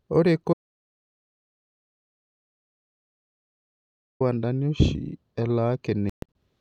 Ore nkiwandani ooshi elaakini.